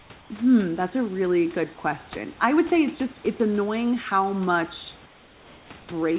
hmm, that's a really good question. I would say it's just it's annoying how much breaks